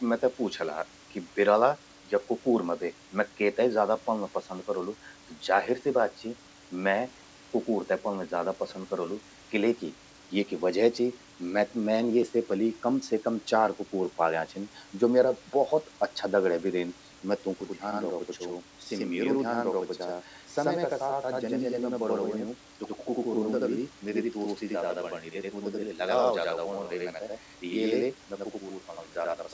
मेते पूछला कि बिरला या कुकूर मां बे मैं केते ज्यादा पल्लं पसंद करोलु, त जाहिर सी बात चि कि मैं कुकूर ते पल्लं ज्यादा पसंद करोलु। किलेकि ये कि वजह चि मैन ये से पलि कम से कम चार कुकूर पाल्या छिन, ज्वो म्येरा भौत अच्छा दगड्या भी रेन। मैं तूंकु ध्यान रौखद छो, सि म्येरु ध्यान रौखद छा। समय का साथ साथ जनि जनि मैं बड़ू व्हयूं त कुकूरों दगड़ि म्येरि दोस्ती ज्यादा बण्णिं रे। तूं दड़ि लगाव ज्यादा व्होंणूं रे मेते। त येले मैं कुकूर पल्लं ज्यादा पसंद करोलु।